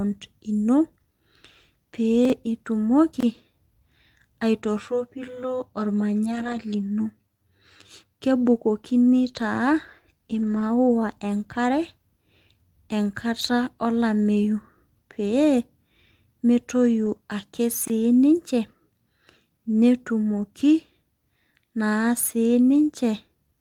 compound ino petumokibaitoropilo ormanyara lino kebulokini imaua enkarebl enkata olameyu pemetoyu ake ninche netumoki